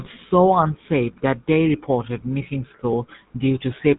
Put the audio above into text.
so unsafe that they reported missing school due to safety